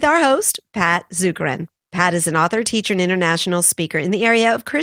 our host, Pat Zukeran. Pat is an author, teacher, and international speaker in the area of